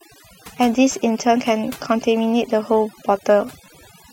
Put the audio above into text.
and this in turn can contaminate the whole bottle